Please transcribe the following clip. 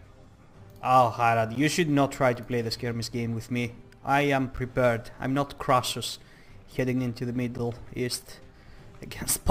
Oh, Harad, you should not try to play the skirmish game with me. I am prepared. I'm not Crassus heading into the Middle East against